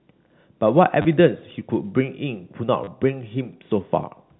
but what evidence he could bring in could not bring him so far